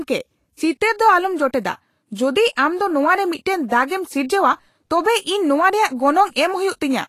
ᱜᱚᱢᱠᱮ, ᱪᱤᱛᱟᱹᱨ ᱫᱚ ᱟᱞᱚᱢ ᱡᱚᱴᱮᱫᱟ ! ᱡᱩᱫᱤ ᱟᱢ ᱫᱚ ᱱᱚᱣᱟᱨᱮ ᱢᱤᱫᱴᱟᱝ ᱫᱟᱜ ᱮᱢ ᱥᱤᱨᱡᱟᱹᱣᱼᱟ ᱛᱚᱵᱮ ᱤᱧ ᱱᱚᱣᱟ ᱨᱮᱭᱟᱜ ᱜᱚᱱᱚᱝ ᱮᱢ ᱦᱩᱭᱩᱜ ᱛᱤᱧᱟ ᱾